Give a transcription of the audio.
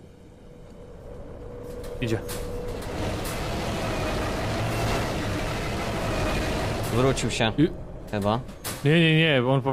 Idzie. Wrócił się. I... Chyba. Nie, nie, nie, on po